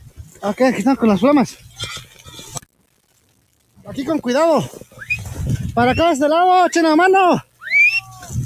ah, aquí están con las flamas con cuidado. Para acá, de este lado, echen la mano.